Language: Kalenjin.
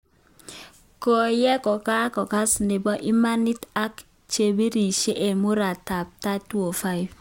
Koyan kakashin nepo imanit ak chepirishen en morat ap tai 2005.